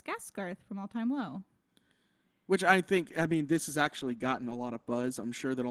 Gaskarth from All Time Low which I think, I mean, this has actually gotten a lot of buzz. I'm sure that a